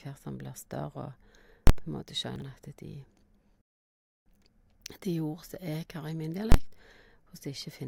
hvert som han blir større og på en måte skjønner at de de er ord som jeg har i min dialekt, og som ikke